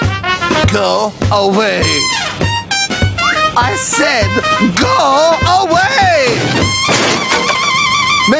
Go away. I said, go away!